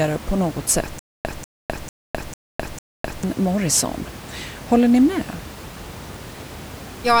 på något sätt. Morrison. Håller ni med? Ja,